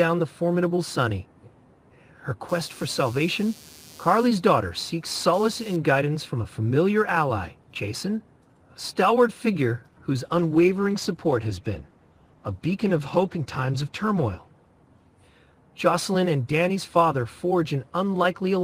down the formidable Sonny. Her quest for salvation, Carly's daughter seeks solace and guidance from a familiar ally, Jason, a stalwart figure whose unwavering support has been a beacon of hope in times of turmoil. Josslyn and Danny's father forge an unlikely